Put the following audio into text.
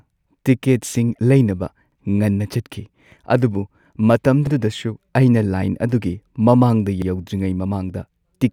ꯇꯤꯀꯦꯠꯁꯤꯡ ꯂꯩꯅꯕ ꯉꯟꯅ ꯆꯠꯈꯤ ꯑꯗꯨꯕꯨ ꯃꯇꯝꯗꯨꯗꯁꯨ ꯑꯩꯅ ꯂꯥꯏꯟ ꯑꯗꯨꯒꯤ ꯃꯃꯥꯡꯗ ꯌꯧꯗ꯭ꯔꯤꯉꯩ ꯃꯃꯥꯡꯗ